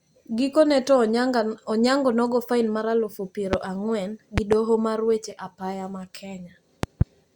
Gikone to Onyango nogoo fain mar aluf piero ang`wen gi doho mar weche apaya ma Kenya.